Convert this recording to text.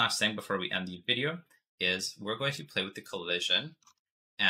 last thing before we end the video is we're going to play with the collision.